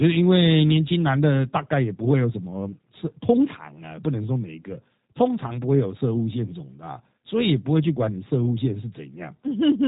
就是因为年轻男的大概也不会有什么色，通常啊不能说每一个，通常不会有色物现肿的。所以也不会去管你色护腺是怎样